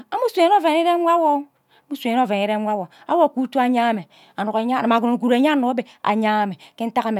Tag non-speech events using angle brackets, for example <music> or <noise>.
amme usu no nne oven irem wawo <hesitation> ame usano nne ovem irem wawo ame usuno nne ovenm ire wawo awo ku utu anye anne anuk <hesitation> igima akukono enyano be anye amme nta ame